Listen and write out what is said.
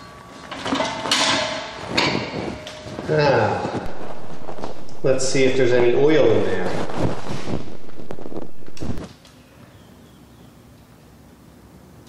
Ah, let's see if there's any oil in there.